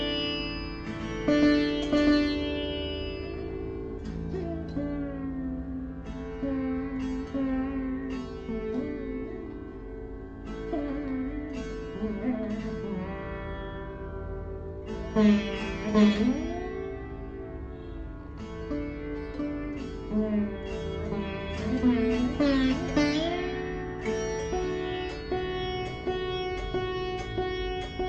Mm-hmm.